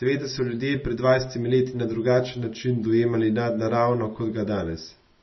Seveda so ljudje pred dvajsetimi leti na drugačen način dojemali nadnaravno kot ga danes.